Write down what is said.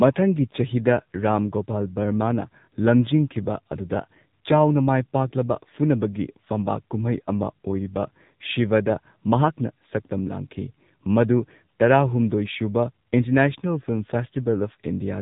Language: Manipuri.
ꯃꯊꯪꯒꯤ ꯆꯍꯤꯗ, ꯔꯥꯝ ꯒꯣꯄꯥꯜ ꯕꯔꯃꯥꯅ ꯂꯃꯖꯤꯡꯈꯤꯕ ꯑꯗꯨꯗ ꯆꯥꯎꯅ ꯃꯥꯏꯄꯥꯛꯂꯕ ꯐꯨꯅꯕꯒꯤ ꯐꯝꯕꯥꯛ ꯀꯨꯝꯍꯩ ꯑꯃ ꯑꯣꯏꯔꯤꯕ, ꯁꯤꯕꯥꯗ ꯃꯍꯥꯛꯅ ꯁꯛꯇꯝ ꯂꯥꯡꯈꯤ꯫ ꯃꯗꯨ ꯇꯔꯥꯍꯨꯝꯗꯣꯏꯁꯨꯕ ꯏꯟꯇꯔꯅꯦꯁꯅꯜ ꯐꯤꯂꯝ ꯐꯦꯁꯇꯤꯕꯦꯜ ꯑꯣꯐ ꯏꯟꯗꯤꯌꯥꯗ